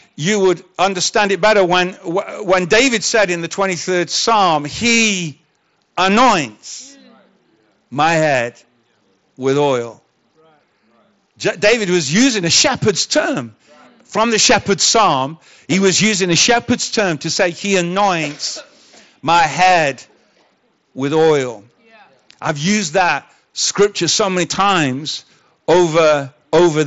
you would understand it better when, when David said in the 23rd Psalm, He anoints my head with oil. David was using a shepherd's term from the shepherd's psalm. He was using a shepherd's term to say, He anoints my head with oil. I've used that scripture so many times over, over